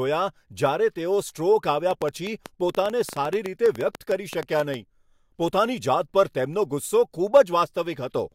જોયા જ્યારે તેઓ સ્ટ્રોક આવ્યા પછી પોતાને સારી રીતે વ્યક્ત કરી શક્યા નહીં. પોતાની જાત પર તેમનો ગુસ્સો ખૂબ જ વાસ્તવિક હતો.